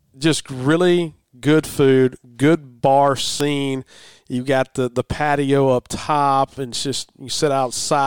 just really good food, good bar scene. You got the, the patio up top, and it's just you sit outside.